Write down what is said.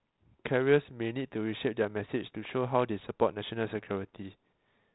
carriers may need to reshape their message to show how they support national security